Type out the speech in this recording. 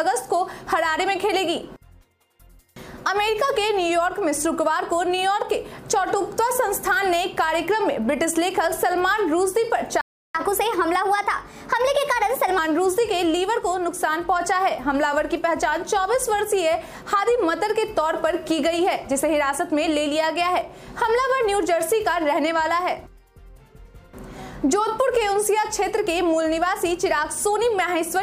अगस्त को हरारे में खेलेगी अमेरिका के न्यूयॉर्क में शुक्रवार को न्यूयॉर्क के चौटुकता संस्थान ने कार्यक्रम में ब्रिटिश लेखक सलमान रूसी पर चाकू से हमला हुआ था हमले के कारण सलमान रूसी के लीवर को नुकसान पहुंचा है हमलावर की पहचान 24 वर्षीय हादी मतर के तौर पर की गई है जिसे हिरासत में ले लिया गया है हमलावर न्यू जर्सी का रहने वाला है जोधपुर के उनसिया क्षेत्र के मूल निवासी चिराग सोनी माहेश्वरी